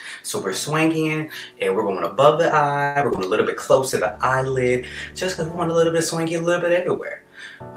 So we're swanking, and we're going above the eye, we're going a little bit close to the eyelid, just because we want a little bit of swanky, a little bit everywhere.